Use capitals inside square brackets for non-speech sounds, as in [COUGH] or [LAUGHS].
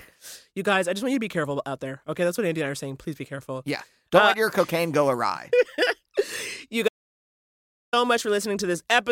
You guys, I just want you to be careful out there. Okay, that's what Andy and I are saying. Please be careful. Yeah. Don't uh, let your cocaine go awry. [LAUGHS] you so much for listening to this